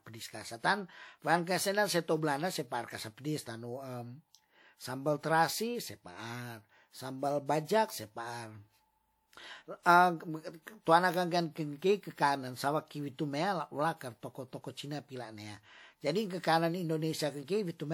pedis kasa tan, wan kasena se tou blana se par kasa pedis tanu sambel trasi se par, sambal bajak se par, tuanakan kan kenki kekanen, sawaki wi tumea la ulak kerto kotokocina pilanea. jadi ke kanan indonesia ke ki witumao